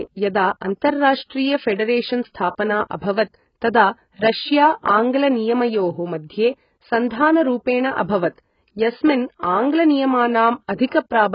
यदा अन्ताराष्ट्रिय ऴेडरेशन् स्थापना अभवत्, तदा रष्या आङ्ग्ल नियमयोः मध्ये सन्धानरूपेण अभवत्, यस्मिन् आङ्ग्ल नियमानाम् अधिकप्राबल्यं